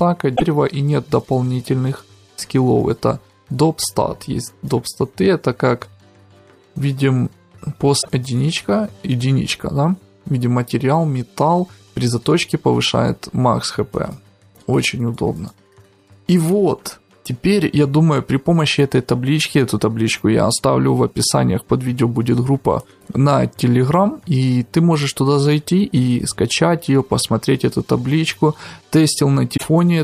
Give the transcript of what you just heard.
атака, дерево и нет дополнительных скиллов. Это доп стат. Есть доп статы, это как видим посох единичка, единичка, да. Видим материал, металл, при заточке повышает макс хп. Очень удобно. И вот, теперь я думаю при помощи этой таблички, эту табличку я оставлю в описаниях под видео будет группа на телеграм и ты можешь туда зайти и скачать ее, посмотреть эту табличку. Тестил на телефоне